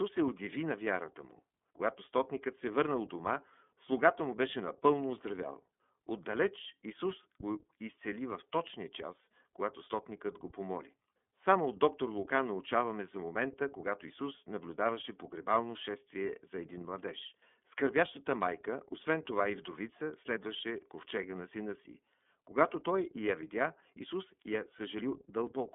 се удиви на вярата му. Когато стотникът се върна у дома, слугата му беше напълно оздравял. Отдалеч Исус го изцели в точния час, когато стотникът го помоли. Само от доктор Лука научаваме за момента, когато Исус наблюдаваше погребално шествие за един младеж. Скърбящата майка, освен това и вдовица, следваше ковчега на сина си – когато той и я видя, Исус я съжали дълбоко.